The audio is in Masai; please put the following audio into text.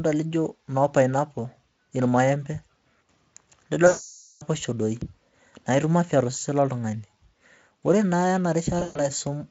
lijo imaembe na itumoki tosesen loltungani ore naa tenarishata